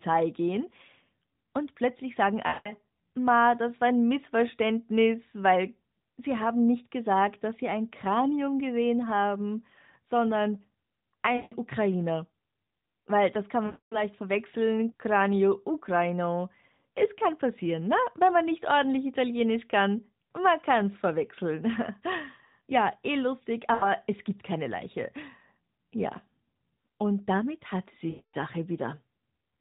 gehen? Und plötzlich sagen Ma, das war ein Missverständnis, weil sie haben nicht gesagt, dass sie ein Kranium gesehen haben, sondern einen Ukrainer. Weil das kann leicht verwechseln. Cranio Ucraino. Es kann passieren, ne? Wenn man nicht ordentlich Italienisch kann, man kann's verwechseln. ja, eh lustig, aber es gibt keine Leiche. Ja. Und damit hatte sich Sache wieder.